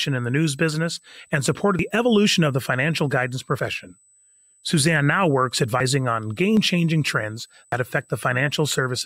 in the news business and supported the evolution of the financial guidance profession. Suzanne now works advising on game changing trends that affect the financial services